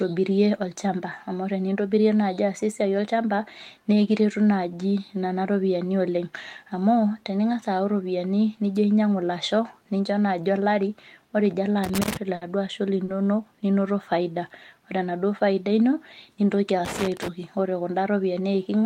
aitobirie olchamba, amu ore entobirie naaji aasie esiai olchamba, naa ekiretu naaji nena ropiyiani oleng',amu teninkasa aau iropiyiani nijo ainyiangu ilasho ninjo naaji olari ore ijo alo amir iladuo asho linono ninito faida, ore enaduo faida ino, nintoki aasie aitoki ore nena ropiyiani eikinga